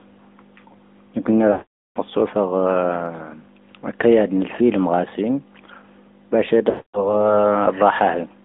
ⵏⵉⵍⴰⵡⴰⵔⵉⵢⴻⴼ, ⴰⵙⵡⵓⴼⴰⵇ ⴰⵇⵇⵉⵢⴰⴷ ⵏⵉⵍⴼⵉⵉⵍ ⵎⵓⵇⴰⵙⵉⵏ, ⴱⴰⵙⵀⴰⵉⴷⴰ ⵔⴰⵀⴰⵀⵉⵍ.